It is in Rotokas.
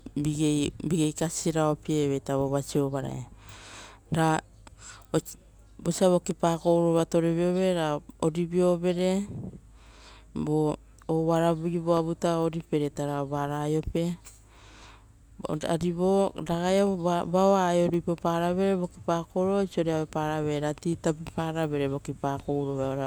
igei kasiroo pieve vova siovaraia, ra osi, vosa vokipa kourova toureviove-re ra orivio vere vo oaravivu-avaita oripere ra vara aiope. Ari, vo ragaiavu vao avu aio ruipapara re vokipa kouva, oisore aueparavere ra tea tapiparavere vokipakorova